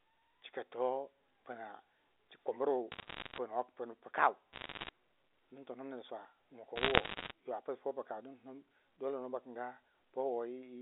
cika toh pna kumburu pu kau ding tono ner swau wu ma kogu wo yo a pisiu po pu dole no ba kinga powo